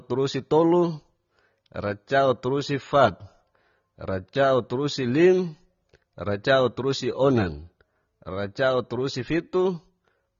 racauturusitolu, racauturusifat, racauturusilim, racauturusionan, racauturusifitu,